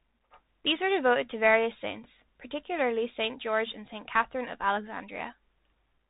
These were devoted to various saints, particularly Saint George and Saint Catherine of Alexandria.